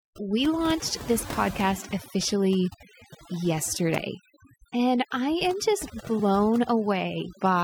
we launched this podcast officially yesterday, and I am just blown away